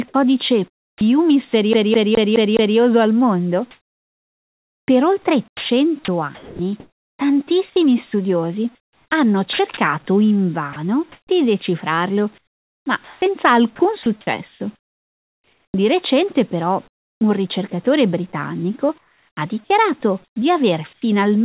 codice più misterioso al mondo? Per oltre 100 anni, tantissimi studiosi hanno cercato invano di decifrarlo, ma senza alcun successo. Di recente, però, un ricercatore britannico ha dichiarato di aver finalmente